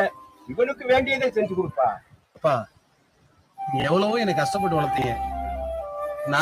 இவனுக்கு வேண்டியதே செஞ்சு கொடுப்பா அப்பா எவ்வளவோ எனக்கு கஷ்டப்பட்டு வளர்த்தீங்க